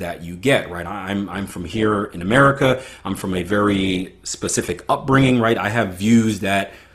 that you get, right? I'm, I'm from here in America. I'm from a very specific upbringing, right? I have views that